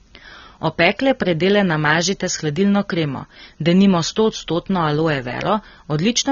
Opekle predele namažite s hladilno kremo, denimo stoodstotno aloe vero, odlično